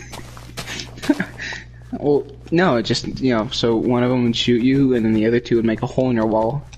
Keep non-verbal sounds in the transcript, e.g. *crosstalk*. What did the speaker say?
*laughs* well, no, just you know, so one of them would shoot you, and then the other two would make a hole in your wall.